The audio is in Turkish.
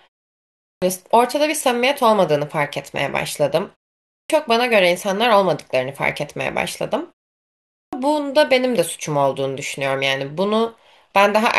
Böyle ortada bir samimiyet olmadığını fark etmeye başladım. çok bana göre insanlar olmadıklarını fark etmeye başladım. Ama bunda benim de suçum olduğunu düşünüyorum. Yani bunu ben daha